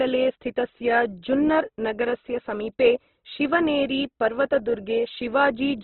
स्थितस्य जुन्नर् नगरस्य समीपे शिवनेरी पर्वतदुर्गे शिवाजी